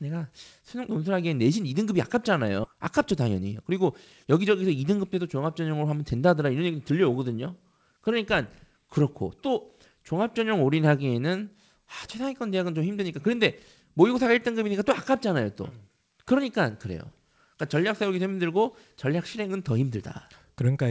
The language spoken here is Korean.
내가 수능 논술하기엔 내신 2등급이 아깝잖아요. 아깝죠 당연히. 그리고 여기저기서 2등급 때도 종합전형으로 하면 된다더라 이런 얘기 들려오거든요. 그러니까 그렇고 또 종합전형 올인하기에는 아, 최상위권 대학은 좀 힘드니까 그런데 모의고사가 1등급이니까 또 아깝잖아요 또. 음. 그러니까 그래요. 그러니까 전략 세우기 힘들고 전략 실행은 더 힘들다. 그러니까